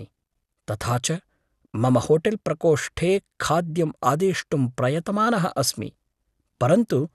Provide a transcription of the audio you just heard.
तथा च मम होटेल्प्रकोष्ठे खाद्यम् आदेष्टुं प्रयतमानः अस्मि, परन्तु